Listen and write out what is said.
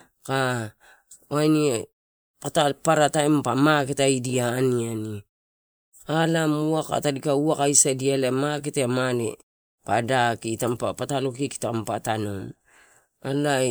aka waini patalo paparataim pa maketaidia aniani. Alamu waka tadika uwakasadia ela maket mane pa daki ela patalo kiki tamp tanu. Elai